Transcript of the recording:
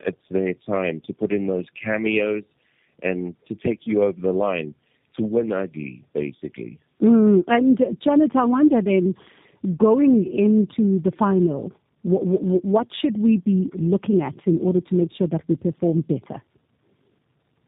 it's their time, to put in those cameos and to take you over the line, to win ugly, basically. Mm, and uh, Janet, I wonder then, going into the final, what, what, what should we be looking at in order to make sure that we perform better?